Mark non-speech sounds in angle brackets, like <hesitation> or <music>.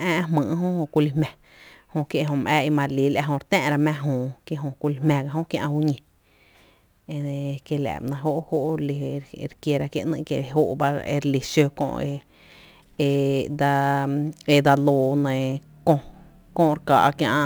<hesitation> ä’ jmýý’ jö ki kuli jmⱥ jö kie’ my ää i’ marelii la’ kie Jó re tⱥⱥ’ra mⱥ jöö ki jö ku li jmⱥ ga jö kiä’ juñi e kiela’ ba ‘néé’ jóó’ ere li e rekiera kié ´nyy’ kie´joo’ba e relí xǿ kö’ e dsa lǿǿ kö re káá’ kiä’